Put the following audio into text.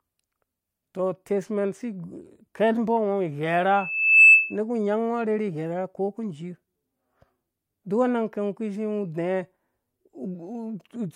toh atesmen ken mbɔ ngɔ ugharha nebu nyango arherhi igharha ko ku jirh duk anang kɛ ngɔ ku zi ngo udɛɛ utsu